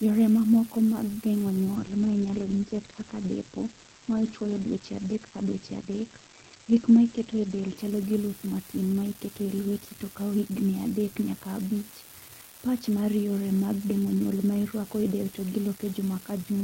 Yore mamoko mag geng'o nyuol ma inyalo inject kaka depo ma ichuoyo dweche adek ka dweche adek. Gik ma iketo e del chalo gi luth matin ma iketo e lweti to kao higni adek nyaka abich. Patch mar yore mag geng'o nyuol ma irwako e del to giloko e juma ka juma.